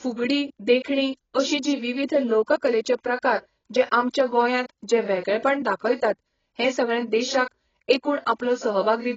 फुगडीं देखणीं अशीं जीं विवीध लोक कलेचे प्रकार जे आमच्या गोंयांत जे वेगळेपण दाखयतात हें सगळें देशाक एकूण आपलो सहभाग